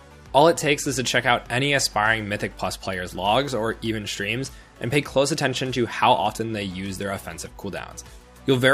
All it takes is to check out any aspiring Mythic Plus player's logs or even streams and pay close attention to how often they use their offensive cooldowns. You'll very